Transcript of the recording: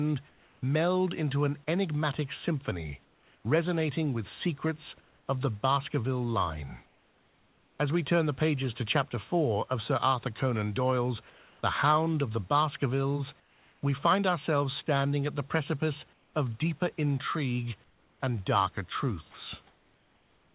meld into an enigmatic symphony, resonating with secrets of the Baskerville line. As we turn the pages to Chapter 4 of Sir Arthur Conan Doyle's The Hound of the Baskervilles, we find ourselves standing at the precipice of deeper intrigue and darker truths